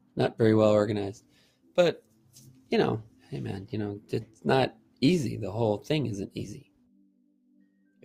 not very well organized. But, you know, hey man, you know, it's not easy. The whole thing isn't easy. It